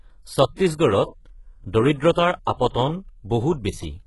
ছত্তীশগড়ত দৰিদ্ৰতাৰ আপতন বহুত বেছি।